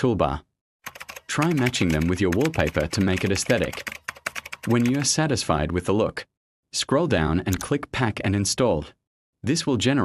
toolbar. Try matching them with your wallpaper to make it aesthetic. When you are satisfied with the look, scroll down and click Pack and Install. This will generate